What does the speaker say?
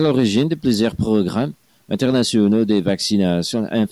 l'origine de plusieurs programmes internationaux de vaccination